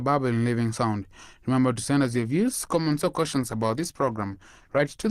Bible in Living Sound. Remember to send us your views, comments, or questions about this program. Write to